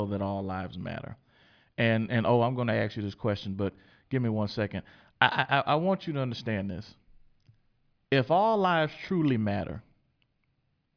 that all lives matter and and oh i'm going to ask you this question but give me one second I, I i want you to understand this if all lives truly matter